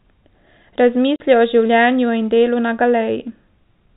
Razmisli o življenju in delu na galeji.